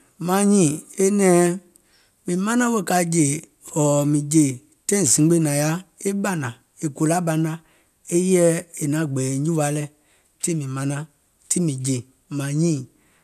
maŋ nyiìŋ e nɛ̀ɛŋ mìŋ manaŋ wèè ka jè ɔ̀ɔ̀ mìŋ jè ɔ̀ɔ̀ mìŋ jè taìŋ zimgbe nȧŋ yaȧ e ɓȧnȧ, e golà ɓana e yèɛ naŋ gbɛ̀ɛ̀ nyùwa lɛ̀ tiŋ mìŋ jè tiŋ mìŋ jè maŋ nyiìŋ,